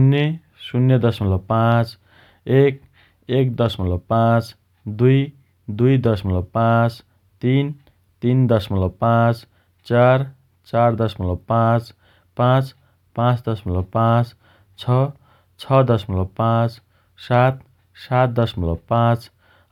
शून्य, शुन्य दशमलब पाँच, एक, एक दशमलब पाँच, दुई, दुइ दशमलब पाँच, तीन, तीन दशमलब पाँच, चार, चार दशमलब पाँच, पाँच, पाँच दशमलब पाँच, छ, छ दशमलब पाँच, सात, सात दशमलब पाँच,